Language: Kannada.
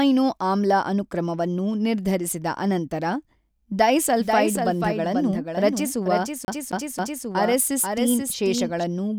ಅಮೈನೋ ಅಮ್ಲ ಅನುಕ್ರಮವನ್ನು ನಿರ್ಧರಿಸಿದ ಅನಂತರ ಡೈಸಲ್ಛೈಡ್ ಬಂಧಗಳನ್ನು ರಚಿಸುವ ಅರೆಸಿಸ್ಟೀನ್ ಶೇಷಗಳನ್ನು